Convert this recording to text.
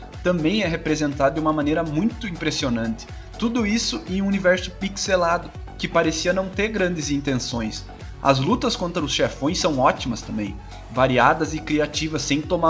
também é representado de uma maneira muito impressionante. Tudo isso em um universo pixelado que parecia não ter grandes intenções. As lutas contra os chefões são ótimas também, variadas e criativas sem tomar